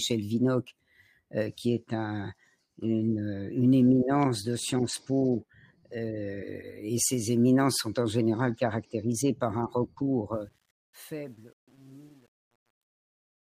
Michel Vinocq, euh, qui est une, éminence de Sciences Po, euh, et ces éminences sont en général caractérisées par un recours faible ou nul aux archives,